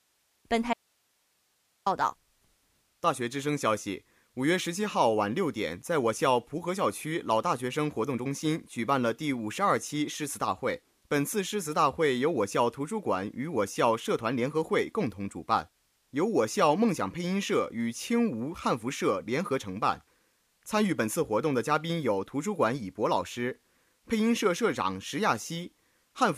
本台报道。大学之声消息：五月十七号晚六点，在我校蒲河校区老大学生活动中心举办了第五十二期诗词大会。本次诗词大会由我校图书馆与我校社团联合会共同主办，由我校梦想配音社与青吴汉服社联合承办。参与本次活动的嘉宾有图书馆以博老师。配音社社长石亚西，汉